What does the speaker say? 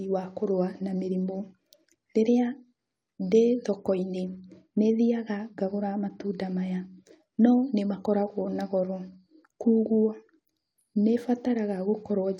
wakũrũa na mĩrimũ. Rĩrĩa ndĩ thoko-inĩ, nĩthiaga ngagũra matunda maya, no nĩmakoragwo na goro, kũoguo nĩbataraga gũkorwo